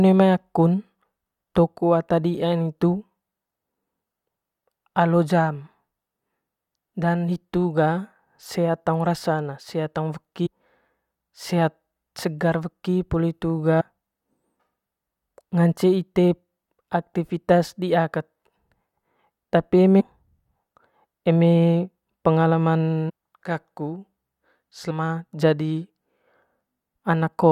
one mai akun took ata diian hitu alo jam dan hitu ga sehat taung rasan a sehat taung weki sehat taung weki poli hitu ga ngance ite aktifitas diia kat tapi eme eme pengalaman gaku selama jadi anak